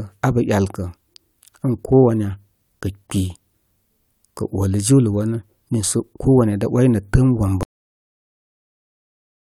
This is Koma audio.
abə ‘yalkə, ən ko wanya kə kpə kə olə jiwlə wanə niisə ko wanya dá ‘waynə təəm wom